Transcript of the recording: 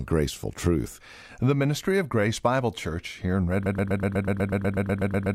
Graceful Truth. The Ministry of Grace Bible Church here in Redwood prayer